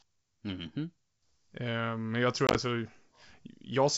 Mm -hmm. eh, men jag tror alltså, jag ser